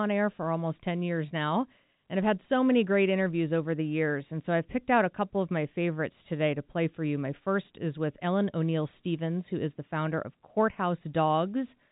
on air for almost 10 years now. And I've had so many great interviews over the years, and so I've picked out a couple of my favorites today to play for you. My first is with Ellen O'Neill Stephens, who is the founder of Courthouse Dogs,